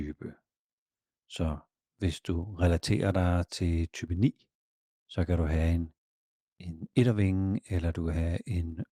Så hvis du relaterer dig til type 9, så kan du have en, en ettervinge, eller du kan have en